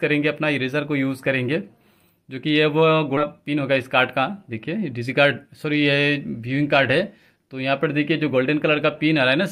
करेंगे अपना इरेज़र को यूज़ करेंगे जो कि ये वो गोल्डन पिन होगा इस कार्ड का देखिए ये डिजी कार्ड सॉरी ये व्यूइंग कार्ड है तो यहाँ पर देखिए जो गोल्डन कलर का पिन आ रहा है ना